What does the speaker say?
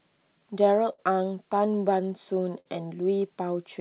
Darrell Ang Tan Ban Soon and Lui Pao Chuen